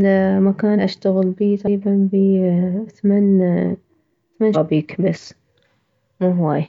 المكان الاشتغل بيه تقريبا بيه ثمن شبابيك بس مو هواي